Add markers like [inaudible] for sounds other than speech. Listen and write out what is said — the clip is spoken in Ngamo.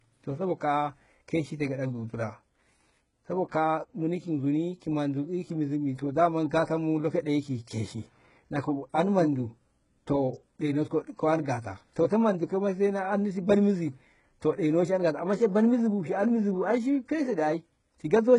saboka'a keshi [unintelligible] sabobka'a muni ki guni ki mondu e' ki mizimmi daman gatammu lego ɗayi ki keshi nako n mondu to ɗenotko an gata to ke mondu sai anki bar mizi to ɗenotshi an gata amma ɗai ban mizibu ki an mizibu aishi fesiɗe ai shi gazzoshi